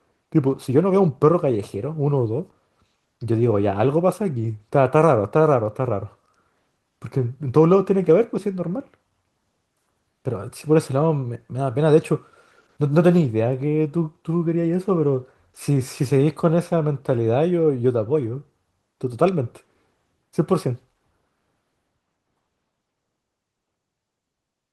Tipo, si yo no veo un perro callejero, uno o dos, yo digo, ya, algo pasa aquí. Está, está raro, está raro, está raro. Porque en en todos lados tiene que haber, pues si es normal. Pero sí, por ese lado me, me da pena. De hecho, no, no tenía idea que tú, tú querías eso, pero si, si seguís con esa mentalidad, yo, yo te apoyo. tú Totalmente. 100%.